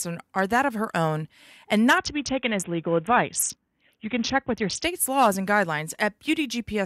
are that of her own and not to be taken as legal advice. You can check with your state's laws and guidelines at beautygps.com